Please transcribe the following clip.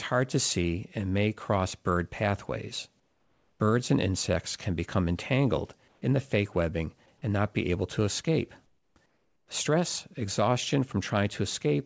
hard to see and may cross bird pathways. Birds and insects can become entangled in the fake webbing and not be able to escape. Stress, exhaustion from trying to escape,